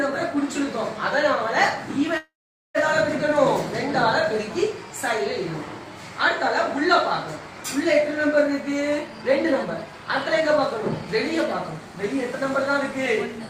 நம்பரை குடிச்சிருக்கோம் அதனால ஈவை எதால பெருக்கணும் ரெண்டால பெருக்கி சைடில் எழுதணும் அடுத்தால உள்ள பார்க்கணும் உள்ள எத்தனை நம்பர் இருக்கு ரெண்டு நம்பர் அடுத்த எங்க பார்க்கணும் வெளியே பார்க்கணும் வெளியே எத்தனை நம்பர் தான் இருக்கு